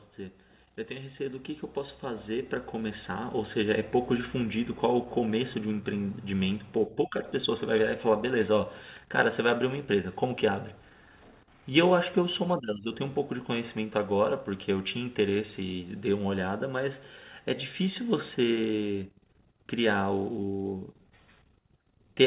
dizer? Eu tenho receio do que que eu posso fazer pra começar, ou seja, é pouco difundido qual o começo de um empreendimento. Pô, pouca pessoa você vai virar e falar, beleza, ó, cara, você vai abrir uma empresa, como que abre? E eu acho que eu sou uma delas. Eu tenho um pouco de conhecimento agora, porque eu tinha interesse e dei uma olhada, mas é difícil você criar o, o- ter